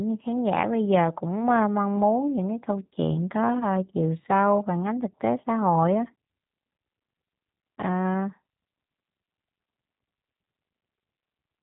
như khán giả bây giờ cũng à, mong muốn những cái câu chuyện có à, chiều sâu phản ánh thực tế xã hội á à,